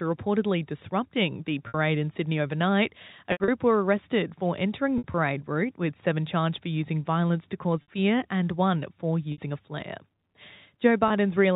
reportedly disrupting the parade in Sydney overnight, a group were arrested for entering the parade route, with seven charged for using violence to cause fear and one for using a flare. Joe Biden's re